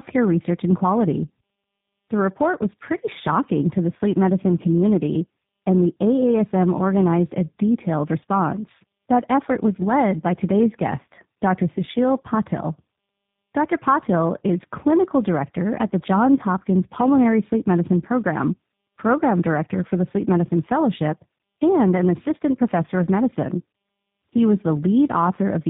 Healthcare Research and Quality. The report was pretty shocking to the sleep medicine community, and the AASM organized a detailed response. That effort was led by today's guest, Dr. Sushil Patil. Dr. Patil is clinical director at the Johns Hopkins Pulmonary Sleep Medicine Program, program director for the Sleep Medicine Fellowship, and an assistant professor of medicine. He was the lead author of